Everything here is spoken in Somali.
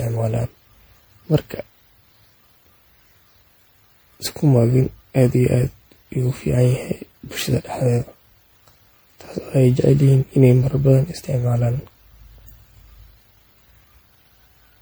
isticmalaan marka sukumaga aat iyo aat ayuu u ficanyahy bulshada daxdhoda taas oo jecelyihiin in marwalbo aay isticmalaaan marka.....